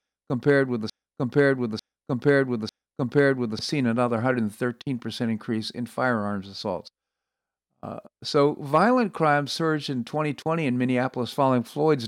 has seen another 113% increase in firearms assaults. Uh, so, violent crime surged in 2020 in Minneapolis following Floyd's